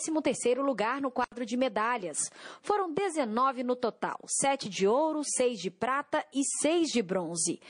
13º lugar no quadro de medalhas. Foram 19 no total, 7 de ouro, 6 de prata e 6 de bronze.